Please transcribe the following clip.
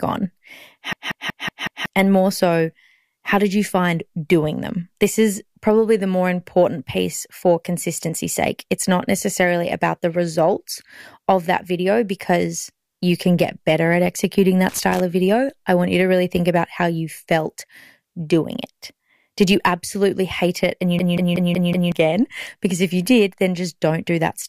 on. How And more so, how did you find doing them? This is probably the more important piece for consistency sake. It's not necessarily about the results of that video because you can get better at executing that style of video. I want you to really think about how you felt doing it. Did you absolutely hate it and you again? Because if you did, then just don't do that